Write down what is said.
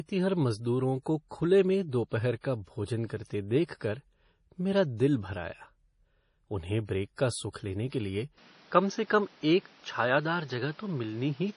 खेतिहर मज़दूरों को खुले में दोपहर का भोजन करते देख कर मेरा दिल भर आया। उन्हें ब्रेक का सुख लेने के लिए कम से कम एक छायादार जगह तो मिलनी ही